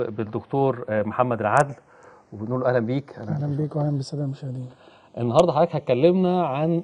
بالدكتور محمد العدل وبنقول له أهلا بيك أهلا, أهلا بيك وأهلا بالسادة المشاهدين النهارده حضرتك هتكلمنا عن